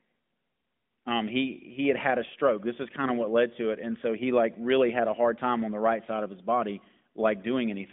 Um, he, he had had a stroke. This is kind of what led to it. And so he like really had a hard time on the right side of his body, like doing anything.